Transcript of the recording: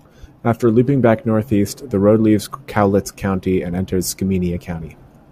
After looping back northeast, the road leaves Cowlitz County and enters Skamania County.